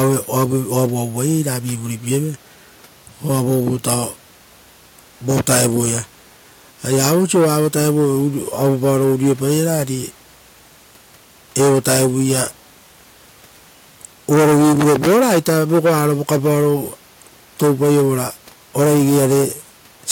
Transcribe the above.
ovuavuvaiei ravi vuripere, vo vutao ia. Ari vavoiso vavo taeva ia aue paoro urio paiera ari. evo vutaia uva rovi vu raga, voita vegoaro vokapaoro toupai ovora, ora igei iare